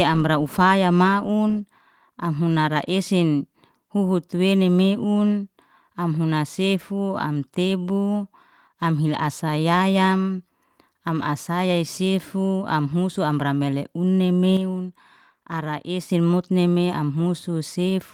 amra ufaya maun, am hunara esen huhu tu wene meun am huna sefu am tebu am hil asayayam am asaya i sefu, am husu amra mele unne meun ara esen mutneme am husu sefu